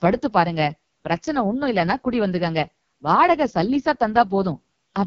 படுத்து பாருங்க பிரச்சனை ஒன்றும் இல்லைனா குடி வந்துகங்க வாடகை சல்லிசா தந்தா போதும்